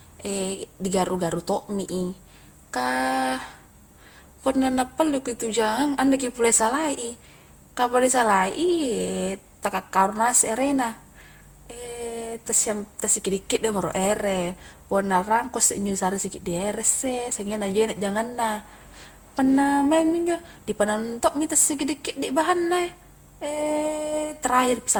digaru-garu to mi i, kah punna nappalluki intu jangang andeki pole salai i, kah punna disalai i, takakkaru ngase i erena, ta sikidi-kidimo ro ere, punna rangko isse injo disare sikiddi eresse, saggengna jene jangangna, punna maingmi injo dipanaung to mi ta sikidi-kiddi bahanna terakhirpi